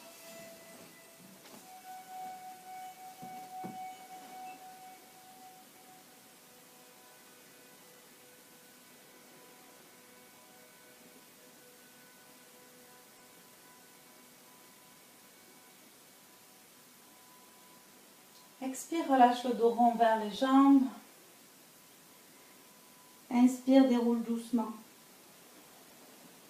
Expire, relâche le dos rond vers les jambes. Inspire, déroule doucement.